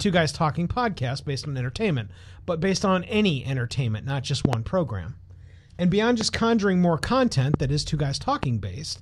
two guys talking podcast based on entertainment, but based on any entertainment, not just one program. And beyond just conjuring more content that is two guys talking based,